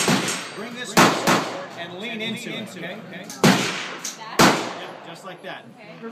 Bring this forward and lean into it, okay? Yep, just like that. Okay. Her